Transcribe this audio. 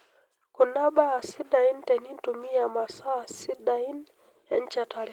Kuna mbaaa sidain tenintumia masaa sidain enchetare.